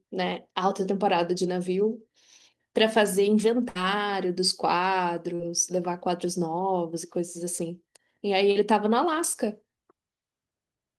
né, alta temporada de navio para fazer inventário dos quadros, levar quadros novos e coisas assim. E aí ele tava no Alasca.